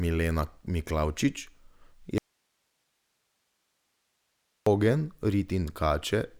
Milena Miklavčič je Ogenj, rit in kače